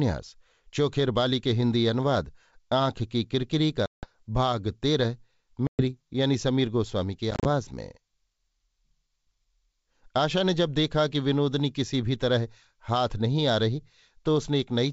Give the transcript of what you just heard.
उपन्यास चोखेर बाली के हिंदी अनुवाद आंख की किरकिरी का भाग तेरह मेरी यानी समीर गोस्वामी की आवाज में आशा ने जब देखा कि विनोदनी किसी भी तरह हाथ नहीं आ रही तो उसने एक नई